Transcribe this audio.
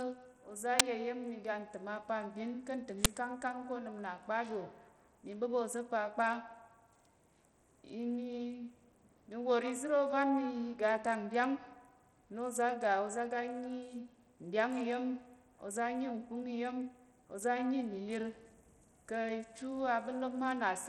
ôza̱, oza̱ á ya iya̱m iga ntəm apambin ká̱ ntəm ika̱ngkang ká̱ onəm na kpa ɗo? Mi ɓəp oza̱ pa kpa mi wòr izər ôvan mi ga atak nɗyáng, na oza̱ á ga oza̱ á ga á nyi nɗyáng iya̱m, oza̱ á nyi nkúng iya̱m, oza̱ á nyi nlìlir ka̱ chu aɓəlləm ánasəra,